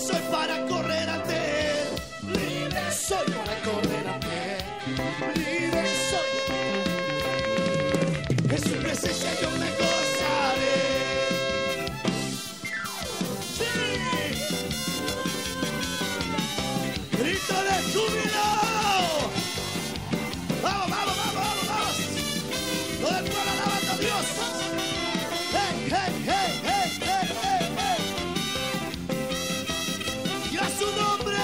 soy para correr ante este Él. Libre soy para correr ante este Él, libre soy. En su presencia hey!